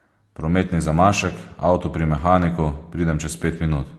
Prometni zamašek, avto pri mehaniku, pridem čez pet minut?